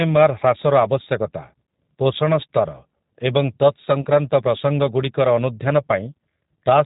MMR ହ୍ରାସର ଆବଶ୍ୟକତା, ପୋଷଣ ସ୍ତର ଏବଂ ତତ୍ସଂକ୍ରାନ୍ତ ପ୍ରସଙ୍ଗଗୁଡ଼ିକର ଅନୁଧ୍ୟାନ ପାଇଁ